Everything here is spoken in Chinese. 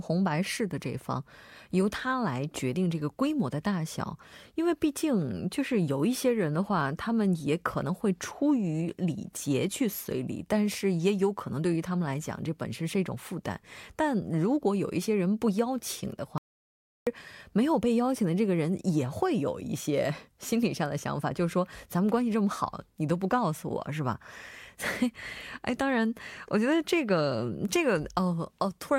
红白事的这一方，由他来决定这个规模的大小。因为毕竟，就是有一些人的话，他们也可能会出于礼节去随礼，但是也有可能对于他们来讲，这本身是一种负担。但如果有一些人不邀请的话，实没有被邀请的这个人也会有一些。心理上的想法就是说，咱们关系这么好，你都不告诉我是吧？哎，当然，我觉得这个这个哦哦，突